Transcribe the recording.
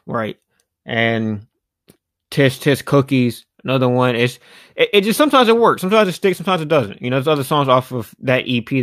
right? And Tisk Tisk Cookies, another one. It's it, it, just sometimes it works, sometimes it sticks, sometimes it doesn't. You know, there's other songs off of that EP